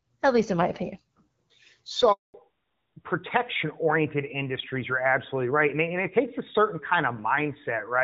At least in my opinion. So protection oriented industries are absolutely right and it, and it, takes a certain kind of mindset right